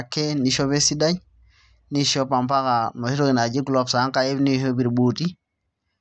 piishopo esidai niishop mpaka inoshi tokitin naaji gloves oonkaik niishop irbuuti